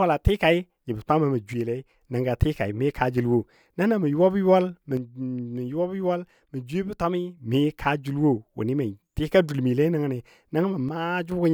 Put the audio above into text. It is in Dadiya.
a tikai jəbɔ twamo ma jwiyele jʊ a tikai mi kaa jəl wo, na na mə yuwabɔ yuwal, mə yuwabɔ yuwal, mə jwiyebɔ twami, mi kaa jəl wo wʊnɨ tika dul məndile nəngəni, nəngɔ mə maa jʊgɔ